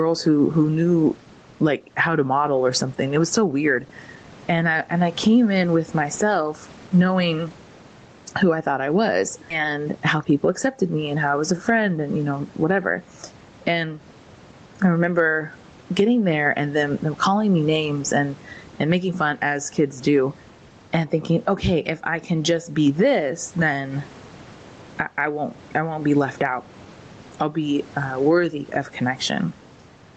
girls who who knew like how to model or something. It was so weird. And I and I came in with myself knowing who I thought I was and how people accepted me and how I was a friend and you know whatever. And I remember getting there and them them calling me names and and making fun as kids do and thinking, okay, if I can just be this, then I, I won't I won't be left out. I'll be uh, worthy of connection.